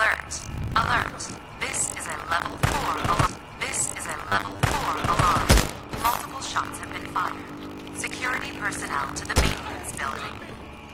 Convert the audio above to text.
Alert! Alert! This is a level 4 alarm. Multiple shots have been fired. Security personnel to the maintenance building.